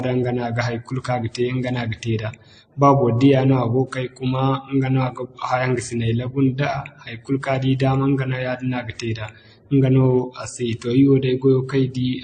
da ɲga no a ga haikulu kaŋ a ga te ɲga no a ga tey da. Ba bor diya no a go kay kuma ɲga no a ga hangisinay labu nda haikulu kaŋ a di daama ɲga no yaadin no a ga te da. Ɲga no a se to ir wo day gwayo kaŋ ay di